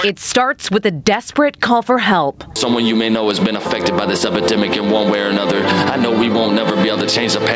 It starts with a desperate call for help. Someone you may know has been affected by this epidemic in one way or another. I know we won't never be able to change the